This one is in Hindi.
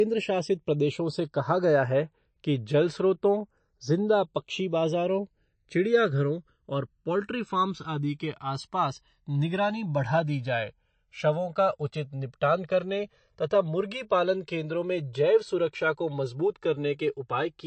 केंद्र शासित प्रदेशों से कहा गया है कि, जल स्रोतों, ज़िंदा पक्षी बाजारों, चिड़ियाघरों और पोल्ट्री फ़ार्म्स आदि के आस पास निगरानी बढ़ा दी जाए, शवों का उचित निपटान करने तथा मुर्ग़ी पालन केंद्रों में जैव सुरक्षा को मजबूत करने के उपाय